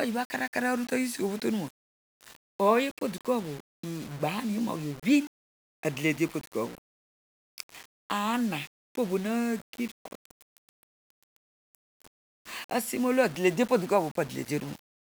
ooy obho akare kema aru ta ghisigh ohuma ooy opo dikuabho igbanni roo ghi obhin adelede opo dikua obho aana pobo haagir tutu asimolo adelede opo dikuabho padelede ohuma